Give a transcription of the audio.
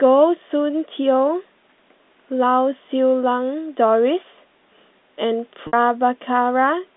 Goh Soon Tioe Lau Siew Lang Doris and Prabhakara